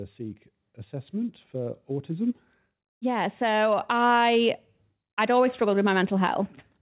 seek assessment for autism? Yeah, so I I'd always struggled with my mental health.